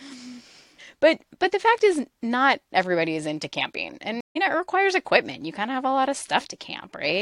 But but the fact is not everybody is into camping. And know, it requires equipment. You kind of have a lot of stuff to camp, right?